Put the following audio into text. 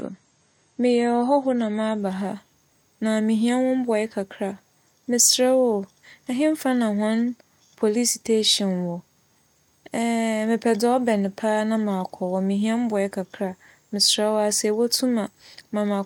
Meyɛ ͻhͻho na maba ha na mehia wo mboa kakra. Meserɛ wo o, hemfa na hͻn poliͻe station wͻ. Mepɛ dza ͻbɛn paa na makͻ hͻ. Mehia mboa kakra meserɛ wo sɛ ibotum a ma me